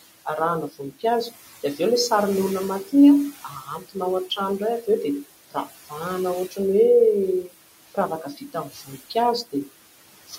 arahana voninkazo, dia avy eo ilay sarin'ilay olona maty iny a hahantona ao an-trano indray avy eo dia ravahana ohatran'ny hoe firavaka vita amin'ny voninkazo dia